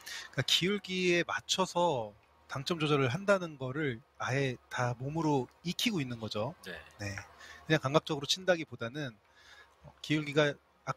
그러니까 기울기에 맞춰서 당점 조절을 한다는 거를 아예 다 몸으로 익히고 있는 거죠. 네. 네. 그냥 감각적으로 친다기보다는 어, 기울기가 아까